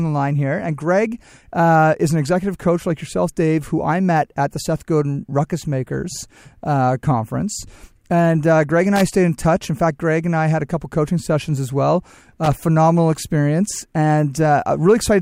the line here. And Greg uh, is an executive coach like yourself, Dave, who I met at the Seth Godin Ruckus Makers uh, conference. And uh, Greg and I stayed in touch. In fact, Greg and I had a couple coaching sessions as well. phenomenal experience. And uh, really excited